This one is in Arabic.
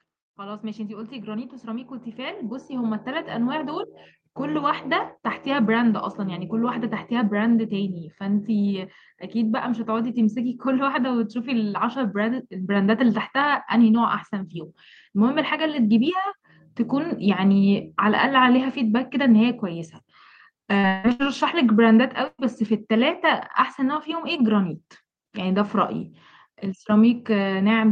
خلاص ماشي انتي قلتي جرانيت وسيراميك وتيفال بصي هما الثلاث انواع دول كل واحده تحتيها براند اصلا يعني كل واحده تحتيها براند تاني فانتي اكيد بقى مش هتقعدي تمسكي كل واحده وتشوفي العشر براند البراندات اللي تحتها انهي نوع احسن فيهم المهم الحاجه اللي تجيبيها تكون يعني على الاقل عليها فيدباك كده ان هي كويسه آه مش هرشح لك براندات قوي بس في الثلاثه احسن نوع فيهم ايه جرانيت يعني ده في رايي السيراميك آه، ناعم